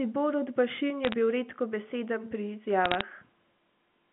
Borut Bašin je bil redkobeseden pri izjavah.